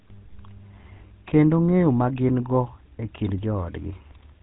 Kendo ng’eyo ma gin-go e kind joodgi.